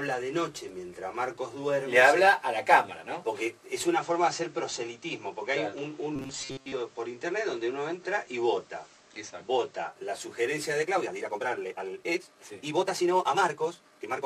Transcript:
habla de noche mientras Marcos duerme. Le habla a la cámara, ¿no? Porque es una forma de hacer proselitismo, porque hay un, sitio por internet donde uno entra y vota. Vota la sugerencia de Claudia de ir a comprarle al ex y vota si no a Marcos, que Marcos